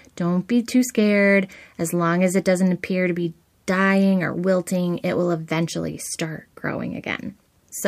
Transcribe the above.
don't be too scared. As long as it doesn't appear to be dying or wilting, it will eventually start growing again.